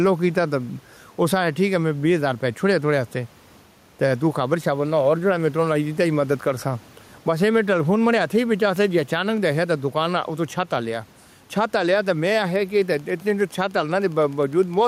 ایلو دی سی۔ اُسے ٹھیک ہے۔ میں بیس ہزار روپے تھوڑے آندے تاں تُوں خبر نہ تے جو میں چاہے مدد کر دا ہاں۔ بس میں ٹیلیفون میرے ہتھوں وچ جیسے ہی اچانک تاں دوکان تو چھت لیا، چھت لے آیا تاں میں کی اِتنی چھتا لین دے باوجود بہت